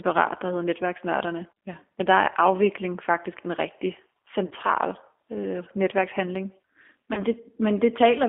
separat, der hedder Netværksnørderne. Ja. Men der er afvikling faktisk en rigtig central øh, netværkshandling. Men det, men det taler